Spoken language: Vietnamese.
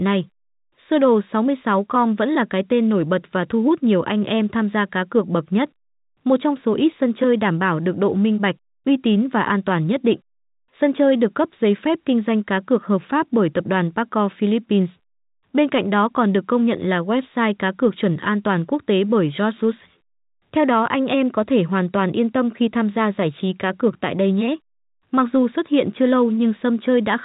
nay. Sơ đồ 66com vẫn là cái tên nổi bật và thu hút nhiều anh em tham gia cá cược bậc nhất. Một trong số ít sân chơi đảm bảo được độ minh bạch, uy tín và an toàn nhất định. Sân chơi được cấp giấy phép kinh doanh cá cược hợp pháp bởi tập đoàn Paco Philippines. Bên cạnh đó còn được công nhận là website cá cược chuẩn an toàn quốc tế bởi George Rus. Theo đó anh em có thể hoàn toàn yên tâm khi tham gia giải trí cá cược tại đây nhé. Mặc dù xuất hiện chưa lâu nhưng sâm chơi đã